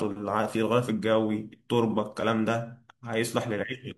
الع- في الغلاف الجوي التربة الكلام ده هيصلح للعيش